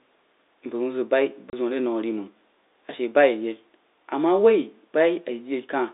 mpər ziu zəg bayi bəg-ziu re nau ri məng ashe bayi ayeid-yeid ama woi bayi a yeid-yeid kah